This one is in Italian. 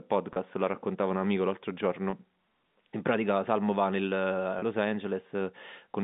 Podcast, la raccontava un amico l'altro giorno. In pratica Salmo va nel- eh, a Los Angeles eh, con